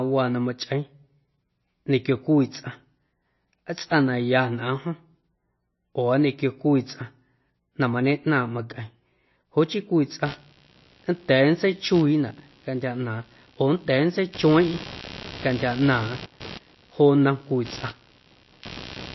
waa na machꞌeeⁿ ñequio cwii tsꞌaⁿ aa tsꞌaⁿ na ya ñꞌoom jom oo aa ñequio cwii tsꞌaⁿ na mañeꞌnaaⁿꞌ macꞌeeⁿ joꞌ chii cwii tsꞌaⁿ nnda̱a̱ nntseichuiiꞌnaꞌ cantyja ꞌnaaⁿꞌaⁿ oo nnda̱a̱ nntsechueeⁿꞌeⁿ cantyja ꞌnaaⁿꞌaⁿ joo nnom cwii tsꞌaⁿ.